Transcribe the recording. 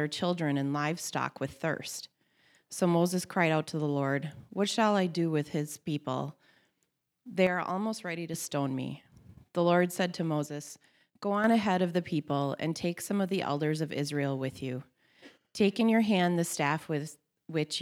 our children and livestock with thirst? So Moses cried out to the Lord, What shall I do with his people? They are almost ready to stone me. The Lord said to Moses, Go on ahead of the people and take some of the elders of Israel with you. Take in your hand the staff with which